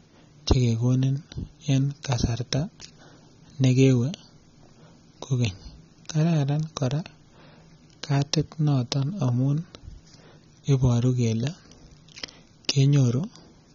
chegegonin en kasarta negewe kokeny, kararn koraa katit noton amuun iboru kele kenyoru